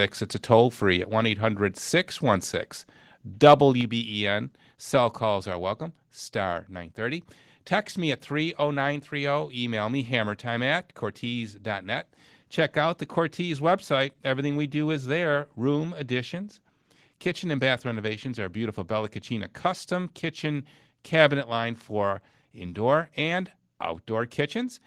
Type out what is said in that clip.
it's a toll free at 1 800 616 WBEN. Cell calls are welcome, star 930. Text me at 30930, email me hammertime at cortese.net. Check out the Cortese website. Everything we do is there. Room additions, kitchen and bath renovations, our beautiful Bella Cucina custom kitchen cabinet line for indoor and outdoor kitchens,